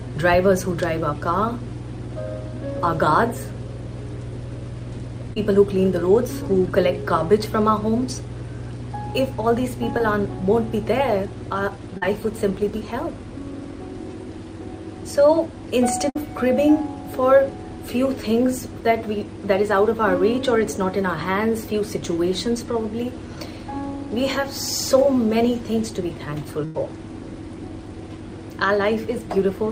drivers who drive our car, our guards, people who clean the roads, who collect garbage from our homes if all these people aren't, won't be there, our life would simply be hell. So instead of cribbing for few things that we that is out of our reach or it's not in our hands, few situations probably, we have so many things to be thankful for. Our life is beautiful.